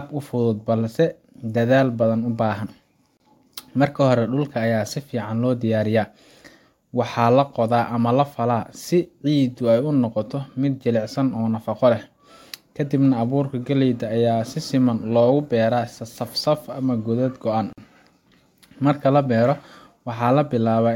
fudud balse dadaal badan u baahan. Marka hore, dhulka ayaa si fiican loo diyaariyaa – waxaa la qodaa ama la falaa, si ciiddu u noqoto mid jilicsan oo nafaqo leh. Kadib, abuurka galleyda ayaa si siman loogu beeraa safaf ama godad go’an. Marka la beero, waxaa bilaabma